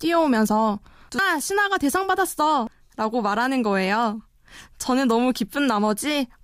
뛰어오면서 신화가 대상 받았어! 라고 말하는 거예요. 저는 너무 기쁜 나머지